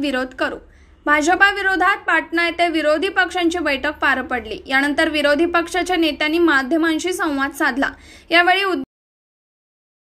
विरोध करू विरोधात पाटणा येथे विरोधी पक्षांची बैठक पार पडली यानंतर विरोधी पक्षाच्या नेत्यांनी माध्यमांशी संवाद साधला यावेळी उद्धव